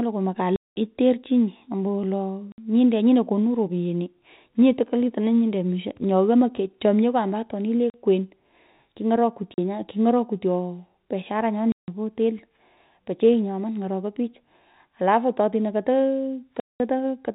lo komokan iterchinyi. ombowolo nyinde nyino konu ropyeni, nyi tokwul itononyi nyinde misho, nyo yomoi, chomyekwa ombo atoni, le kwen king’örekutyenyan, king'orokutyo biashara nyoni nyopo hotel pirchiy nyoman. Ny’orokoi pich. alafu to tino kato